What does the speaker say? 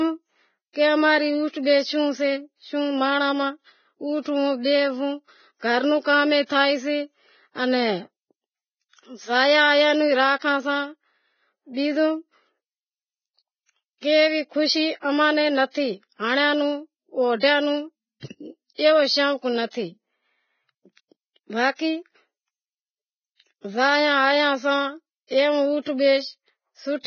کہ ماں ری اوٹھ بھینڑوں سے زایا آیا نوں بھی راکھاں ساں، ایوی خوشی اماں نیں نتھی کھاواں نوں اوڈھیاں نوں ایوو شوق نتھی۔